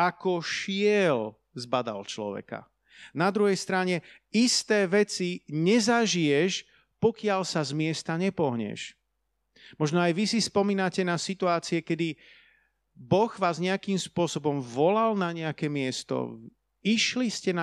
ako šiel zbadal človeka. Na druhej strane isté veci nezažiješ, pokiaľ sa z miesta nepohneš. Možno aj vy si spomínate na situácie, kedy Boh vás nejakým spôsobom volal na nejaké miesto, išli ste na